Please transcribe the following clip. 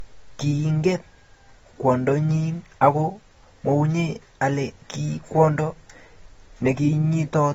kiinget kwondonyin ako mounye ale ki kwondo nekonyitot